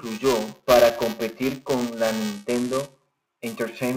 incluyó para competir con la Nintendo Entertainment